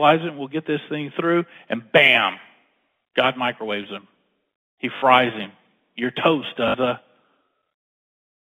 it and we'll get this thing through. And bam, God microwaves him. He fries him. You're toast, Uzzah.